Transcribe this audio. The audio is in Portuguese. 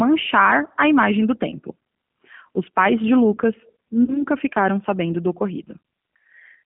manchar a imagem do templo. Os pais de Lucas nunca ficaram sabendo do ocorrido.